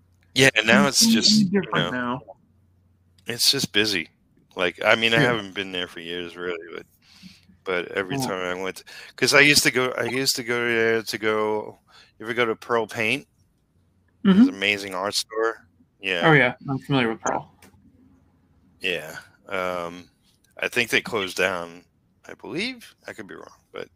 Yeah. and now it's just different you know, now. It's just busy. Like I mean, I haven't been there for years, really, but but every hmm. time I went, because I used to go, I used to go there to go. You ever go to Pearl Paint? Mm-hmm. amazing art store. Yeah. Oh yeah, I'm familiar with Pearl. Yeah, um, I think they closed down. I believe I could be wrong, but